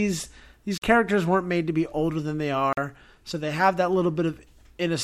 these, these characters weren't made to be older than they are. So they have that little bit of innocence